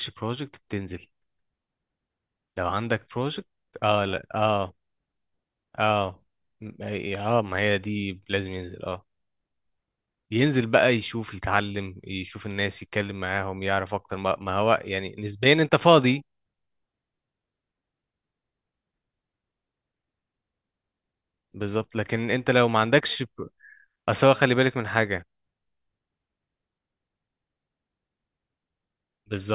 بروجكت بتنزل لو عندك بروجكت اه لا اه اه م- أي- اه ما هي دي لازم ينزل اه ينزل بقى يشوف يتعلم يشوف الناس يتكلم معاهم يعرف اكتر ما ما هو يعني نسبيا انت فاضي بالظبط لكن انت لو ما عندكش ب- اصل هو خلي بالك من حاجة